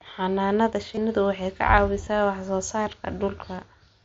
Xannaanada shinnidu waxay ka caawisaa wax soo saarka dhuka.